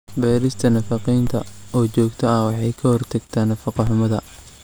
Baarista nafaqeynta oo joogto ah waxay ka hortagtaa nafaqo-xumada.